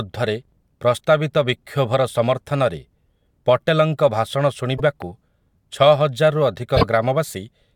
ବିରୁଦ୍ଧରେ ପ୍ରସ୍ତାବିତ ବିକ୍ଷୋଭର ସମର୍ଥନରେ ପଟେଲଙ୍କ ଭାଷଣ ଶୁଣିବାକୁ ଛଅହଜାରରୁ ଅଧିକ ଗ୍ରାମବାସୀ